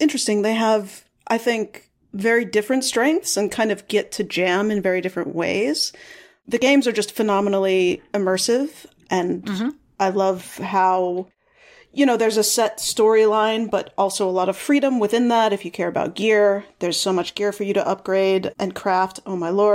interesting. They have, I think, very different strengths and kind of get to jam in very different ways. The games are just phenomenally immersive, and mm-hmm. I love how you know, there's a set storyline, but also a lot of freedom within that. If you care about gear, there's so much gear for you to upgrade and craft. Oh my